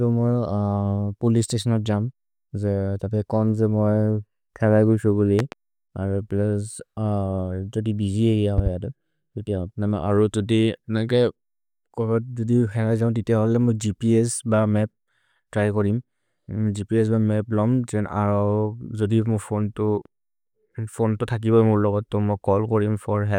म पोलि स्ततिओनर् जम्, जे तफे कोन् जे म थलगु इसोगुले, अर्रे प्लेज् जोदि बिजि ए हि अहो जद। जोदि हप्न म अरो जोदि नगय् कोरत् जोदि हन्ग जौन् दिते हल म ग्प्स् ब मप् त्रै करिम्। ग्प्स् ब मप् लम्, जेन् अरो जोदि म फोने तो, फोने तो थकि ब मोर् लोगत् तो म चल्ल् करिम् फोर्